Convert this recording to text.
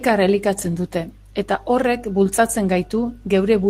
Elkar elikatzen dute, eta horrek bultzatzen gaitu geure